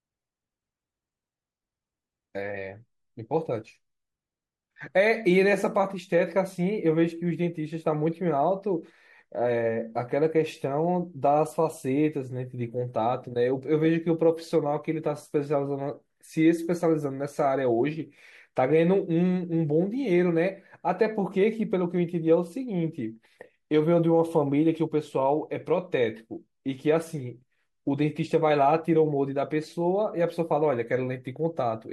Importante. É, e nessa parte estética, assim, eu vejo que os dentistas estão muito em alto é, aquela questão das facetas, né, de contato, né? Eu, eu vejo que o profissional que ele está se especializando, se especializando nessa área hoje, está ganhando um, um bom dinheiro, né? Até porque, que pelo que eu entendi, é o seguinte. Eu venho de uma família que o pessoal é protético e que, assim, o dentista vai lá, tira o molde da pessoa e a pessoa fala: Olha, quero lente de contato.